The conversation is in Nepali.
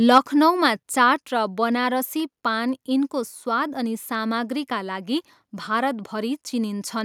लखनऊमा चाट र बनारसी पान यिनको स्वाद अनि सामग्रीका लागि भारतभरि चिनिन्छन्।